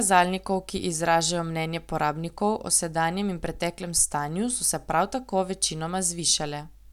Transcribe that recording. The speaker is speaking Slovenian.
kazalnikov, ki izražajo mnenje porabnikov o sedanjem in preteklem stanju, so se prav tako večinoma zvišale.